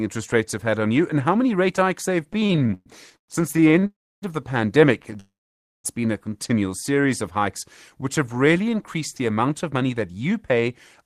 interest rates have had on you and how many rate hikes they've been. Since the end of the pandemic, it's been a continual series of hikes, which have really increased the amount of money that you pay